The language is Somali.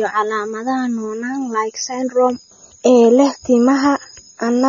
iyo calaamadaha Noonan like syndrome ee leh timaha